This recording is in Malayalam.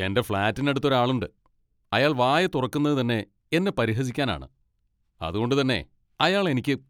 എൻ്റെ ഫ്ലാറ്റിനടുത്ത് ഒരാളുണ്ട്, അയാൾ വായ തുറക്കുന്നത് തന്നെ എന്നെ പരിഹസിക്കാനാണ്, അതുകൊണ്ട് തന്നെ അയാളെ എനിക്ക്